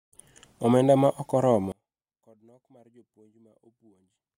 omenda ma ok oromo, kod nok mar jopuonj ma opuonj,